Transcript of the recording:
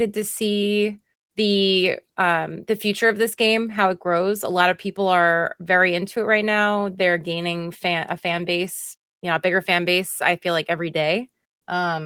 to see the um, the future of this game, how it grows. A lot of people are very into it right now. They're gaining fan a fan base, you know, a bigger fan base. I feel like every day. Um,